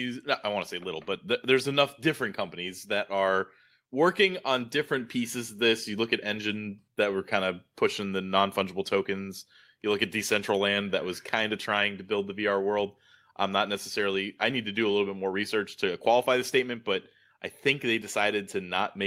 i want to say little but th- there's enough different companies that are working on different pieces of this you look at Enjin that were kind of pushing the non-fungible tokens you look at decentraland that was kind of trying to build the vr world I'm not necessarily, I need to do a little bit more research to qualify the statement, but I think they decided to not make